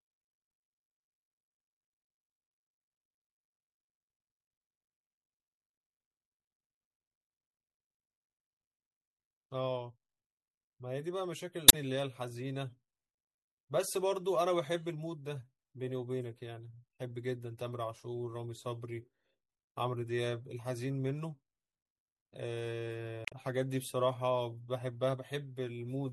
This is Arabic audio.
اه ما هي دي بقى مشاكل اللي هي الحزينة بس برضو أنا بحب المود ده بيني وبينك يعني بحب جدا تامر عاشور رامي صبري عمرو دياب الحزين منه آه، الحاجات دي بصراحة بحبها بحب المود